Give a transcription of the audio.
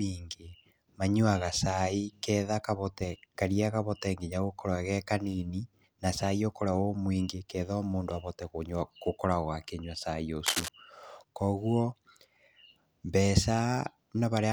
mĩingĩ manyuaga cai nĩgetha karia kahote nginya gakore gekanini na cai ũkorwe wĩ mũingĩ nĩgetha mũndũ ahote gũkorwa akĩnyua cai ũcu.